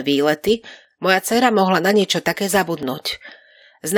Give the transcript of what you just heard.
výlety, moja dcéra mohla na niečo také zabudnúť. S